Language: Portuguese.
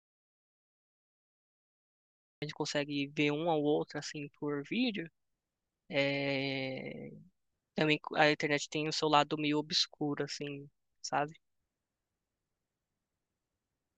gente consegue ver um ao outro, assim, por vídeo, é... também a internet tem o seu lado meio obscuro, assim, sabe?